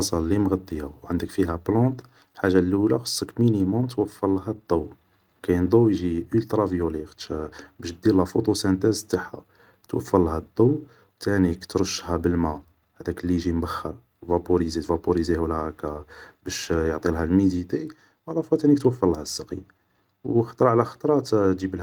اللي مغطية و عندك فيها بلونط, حاجة اللولة خصك مينيمون توفرلها الضوء, كاين ضوء يجي اولترا فيولي, خاطش باش دير لا فوطو سانتاز تاعها, توفرلها الضوء, تانيك ترشها بالماء هداك اللي يجي مبخر فابوريزي, تفابوريزيهولها هاكا باش يعطيها الميديتي, الافوا تانيك توفرلها السقي, و خطرى على خطرى تانيك